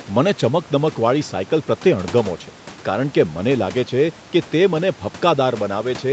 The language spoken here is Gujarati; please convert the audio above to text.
મને ચમકદમકવાળી સાઈકલ પ્રત્યે અણગમો છે કારણ કે મને લાગે છે કે તે મને ભપકાદાર બનાવે છે,